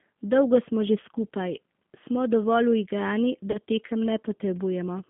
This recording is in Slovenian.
Dolgo smo že skupaj, smo dovolj uigrani, da tekem ne potrebujemo.